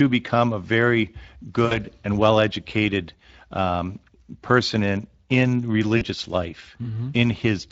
to become a very good and well educated um, person in in religious life mm-hmm. in his